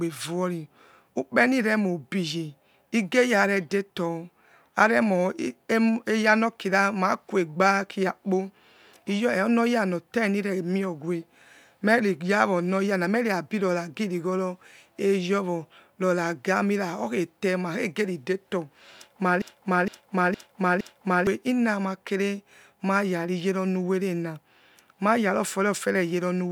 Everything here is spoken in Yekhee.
vori ukpere nire moi obiye igeyare detor avemo emo eyanokira maquegba kiakpo iyokhi oneyana otenigeremior weh merirawonoyana meriabi rona girigoro eyowo ronagi amira okhetema ikhege ridetor mari inna makere mayariyereonu were na mara rofierefiere yeronuwerena